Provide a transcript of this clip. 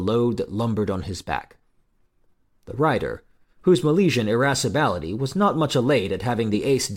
load that lumbered on his back. The rider, whose Milesian irascibility was not much allayed at having the ace